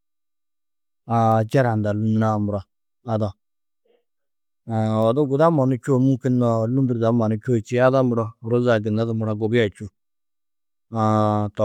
aa čera hundã lûnurã muro ada. Aã odu guda mannu čûo, mûkin noo lûndurda mannu čûo čî, ada muro ôroze-ã gunna du mura gubia čûo. Aã to